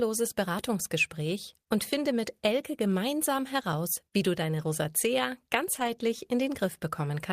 Beratungsgespräch und finde mit Elke gemeinsam heraus, wie du deine Rosacea ganzheitlich in den Griff bekommen